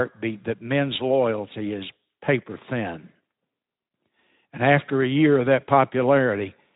heartbeat, that men's loyalty is paper thin. And after a year of that popularity,